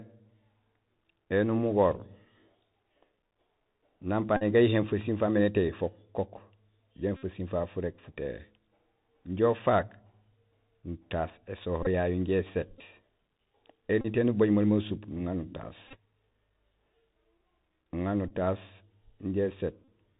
éni umugoor; nang pañé gayihéén fasiim faamé nétééy fok ukook jambi fasiim fafu furég futéhé injo ufaak nutaas ésoho yayu injé éséét; éni té nubaaj maal masup nuŋa nutaas; uŋa nutaas injé éséét